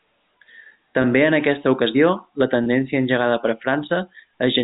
També en aquesta ocasió la tendència engegada per França es